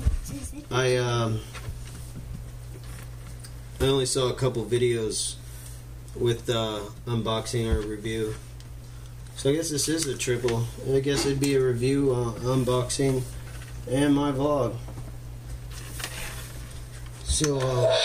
I um, I only saw a couple videos with uh, unboxing or review. So I guess this is a triple. I guess it'd be a review, uh, unboxing, and my vlog. So, uh,